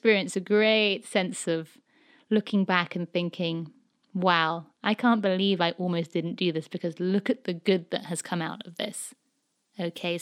experience a great sense of looking back and thinking, wow, I can't believe I almost didn't do this because look at the good that has come out of this. Okay,